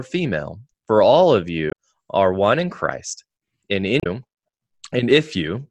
female. For all of you are one in Christ. And in you, and if you